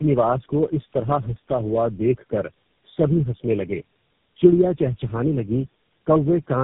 سرینواس کو اس طرح ہنستا ہوا دیکھ کر سبھی ہنسنے لگے چڑیا چہچہانے لگیں کوے کائیں